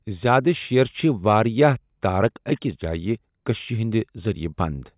زیادٕ شییر چِھ واریاہ تارکھ أکس جایہِ کششِ ہٕنٛدِ ذریعہ بند۔